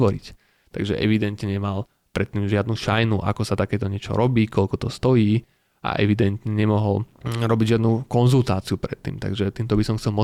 Takže evidentne nemal predtým žiadnu šajnu, ako sa takéto niečo robí, koľko to stojí a evidentne nemohol mm, robiť žiadnu konzultáciu predtým. Takže týmto by som chcel